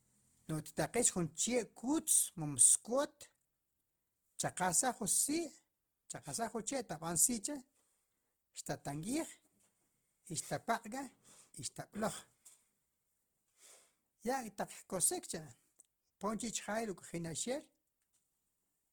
nuj t-taqix jun che' kutz mom skoot, chaqasaj jun si' chaqasaj jun che' tab'an si' chre' i xtatank'iij i xtapaq' k'a i xtab'loj yak'taq kosik cha ponk'chi chjaaj ruk jinaxeel